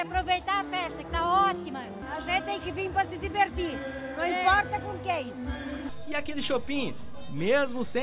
aproveitar a festa, que tá ótima. A gente tem que vir para se divertir, não é. importa com quem. E aquele shopping mesmo sendo